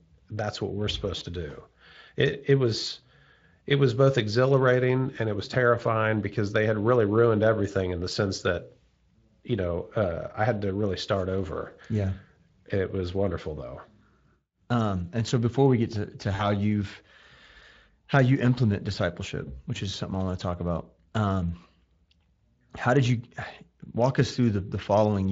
that's what we're supposed to do. It it was it was both exhilarating and it was terrifying because they had really ruined everything in the sense that you know, uh, I had to really start over. Yeah. It was wonderful though. Um, and so before we get to, to how you've how you implement discipleship, which is something I want to talk about. Um, how did you walk us through the, the, following